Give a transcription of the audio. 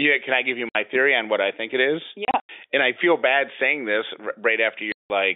yeah, can I give you my theory on what I think it is? Yeah. And I feel bad saying this right after you're like,